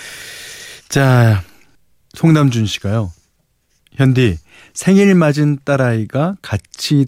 자, 송남준 씨가요. 현디 생일 맞은 딸아이가 같이